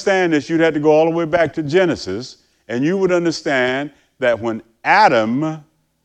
understand this, you'd have to go all the way back to Genesis, and you would understand that when Adam